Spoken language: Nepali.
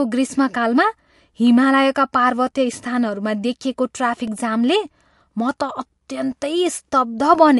ग्रीष्मकालमा हिमालयका पार्वत्य स्थानहरूमा देखिएको ट्राफिक जामले म त अत्यन्तै स्तब्ध बनेँ।